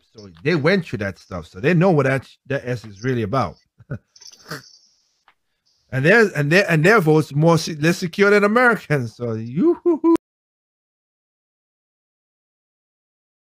so they went through that stuff, so they know what that that S is really about. and their and their and their votes more less secure than Americans. So you